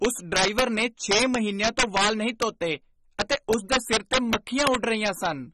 ਉਸ ਡਰਾਈਵਰ ਨੇ ਛੇ ਮਹੀਨਿਆਂ ਤੋਂ ਵਾਲ ਨਹੀਂ ਧੋਤੇ ਅਤੇ ਉਸ ਦੇ ਸਿਰ 'ਤੇ ਮੱਖੀਆਂ ਉੱਡ ਰਹੀਆਂ ਸਨ।